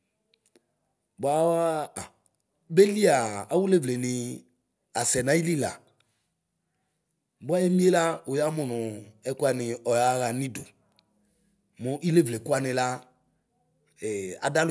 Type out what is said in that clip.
Buaɣa ɣ beliaa, awulevlenii asɛnayili la. Mua emie la uyamunu ɛkuani ɔyaɣa nidu, mu ilevlekuani la ee adaludʒa